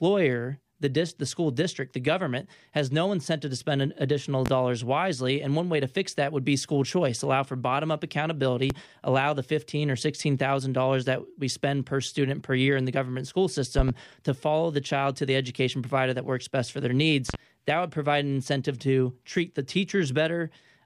employer the, dis- the school district, the government, has no incentive to spend additional dollars wisely. And one way to fix that would be school choice. Allow for bottom up accountability. Allow the fifteen or sixteen thousand dollars that we spend per student per year in the government school system to follow the child to the education provider that works best for their needs. That would provide an incentive to treat the teachers better,